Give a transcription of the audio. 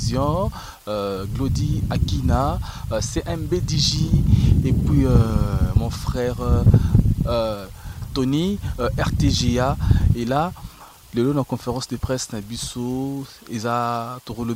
Télévision euh, Glody Akina euh, CMB et puis euh, mon frère Tony RTGA et là lelo na conférence de presse na biso eza tokolobela